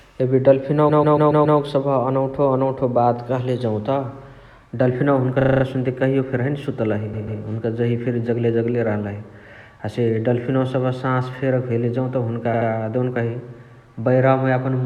एबे डल्फिनवक सबह अनौथो अनौथो बात कहाँले जौत डल्फिनवा हुनुका सुन्ते कहियो फेरी हैने सुतलही । हुनुका जहिया फेरी जगले जगले रहलही । हसे डल्फिनवा सबह सास फेरके भेले जौत देउनकही बैरावमा यापन